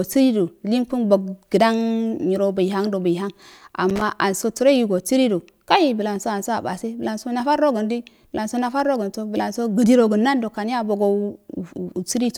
sosirichu linkun bokgədom nyiro baihan do mei han ana amso sərogi bi ridu kai blan anso amso abase blan abo nagarogandi blamso balm anso gidirongon nanda kanya bogou u u siriso